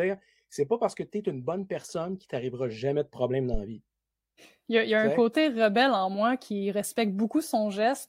dire c'est pas parce que tu es une bonne personne qu'il t'arrivera jamais de problème dans la vie. Il y a, un côté rebelle en moi qui respecte beaucoup son geste.